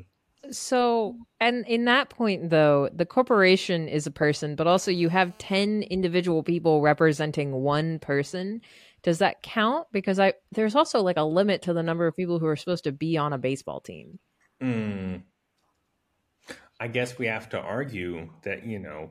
So, and in that point though, the corporation is a person, but also you have ten individual people representing one person. Does that count? Because I there's also like a limit to the number of people who are supposed to be on a baseball team. Mm. I guess we have to argue that you know